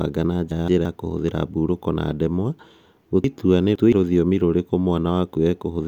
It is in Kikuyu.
na njĩra ya kũhũthĩra mburoko na ndemwa, gũtua itua nĩ rũthiomi rũrĩkũ mwana waku ekũhũthĩra